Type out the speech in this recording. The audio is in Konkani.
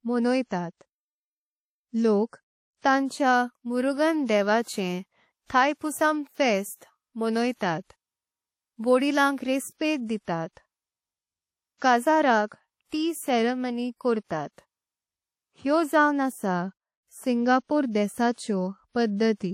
मनोइतात लोक तांचें मुरुगन देवाचें थाईपुसम। फेस्त मनोइतात व्हड्ढीलांक रिसपेद। दिठात काजरेक टीया सिरेमनी कर्तात। हेओ जाऊं अस सिंगापोर देशाच्यो पधती।